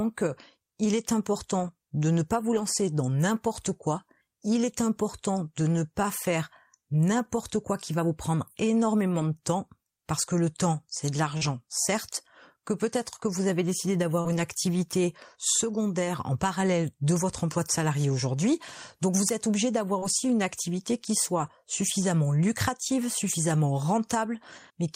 que il est important de ne pas vous lancer dans n'importe quoi, il est important de ne pas faire n'importe quoi qui va vous prendre énormément de temps, parce que le temps, c'est de l'argent, certes, que peut-être que vous avez décidé d'avoir une activité secondaire en parallèle de votre emploi de salarié aujourd'hui. Donc vous êtes obligé d'avoir aussi une activité qui soit suffisamment lucrative, suffisamment rentable, mais